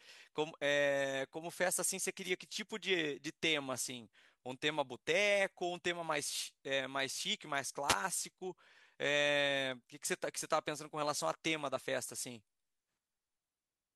Como, é, como festa, assim, você queria que tipo de, de tema, assim? Um tema boteco, um tema mais, chi- é, mais chique, mais clássico. É, O que que você tá, que você tava pensando com relação a tema da festa, assim?